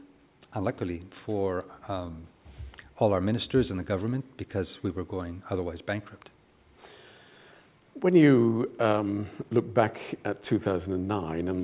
Unluckily, for um, all our ministers and the government because we were going otherwise bankrupt. When you um, look back at 2009 and